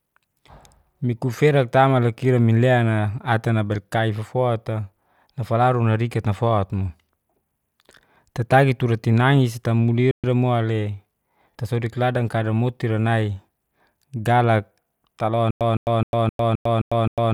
Mikufera tamak' ira minlea nai ata nai berkai fofota nafalaru nariket nafot mo. Tatagi tura tinais tamu ira mo le, tasodik ladang kadamotira nai galak talon